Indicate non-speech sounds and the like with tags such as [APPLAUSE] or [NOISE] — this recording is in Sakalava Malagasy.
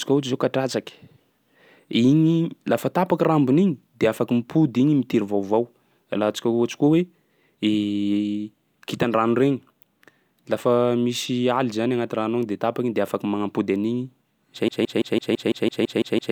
ohatsy zao katsatsaky. Igny, lafa tapaka rambony igny, de afaky mipody igny mitiry vaovao. Alantsika ohatsy koa hoe [HESITATION] kintan-drano regny, lafa misy aly zany agnaty rano agny de tapaka igny de afaky magnapody an'igny. Zay